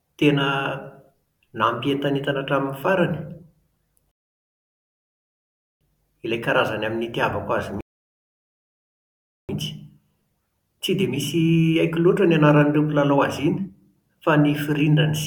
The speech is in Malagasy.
Tena nampientanentana hatramin'ny farany. Ilay karazany amin'ny itiavako azy mihitsy. Tsy dia misy haiko loatra ny anaran'ireo milalao azy iny, fa ny firindrany